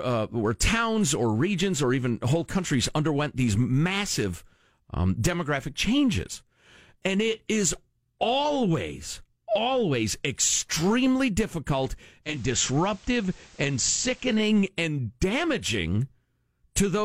uh, where towns or regions or even whole countries underwent these massive um, demographic changes, and it is always always extremely difficult and disruptive and sickening and damaging to those